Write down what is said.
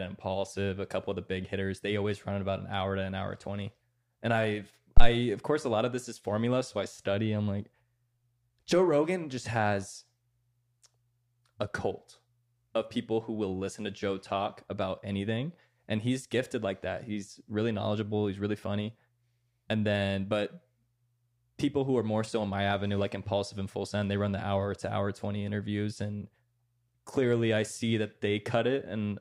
Impulsive, a couple of the big hitters. They always run about an hour to an hour twenty, and I've I of course a lot of this is formula, so I study. I'm like Joe Rogan just has a cult of people who will listen to Joe talk about anything. And he's gifted like that. He's really knowledgeable. He's really funny. And then, but people who are more so on my avenue, like Impulsive and Full Send, they run the hour to hour 20 interviews. And clearly I see that they cut it. And